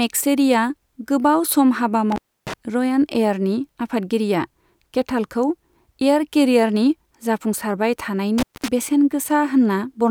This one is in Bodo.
मेकशेरिया, गोबाव सम हाबा रयान एयारनि आफादगिरिआ केथालखौ एयार केरियारनि जाफुंसारबाय थानायनि बेसेन गोसा होनना